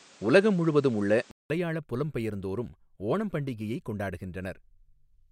உலகம் முழுவதும் உள்ள மலையாள புலம்பெயர்ந்தோரும் ஓணம் பண்டிகையை கொண்டாடுகின்றனர்.